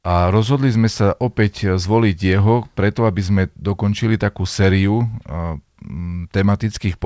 A rozhodli sme sa opäť e, zvoliť jeho, preto aby sme dokončili takú sériu e, tematických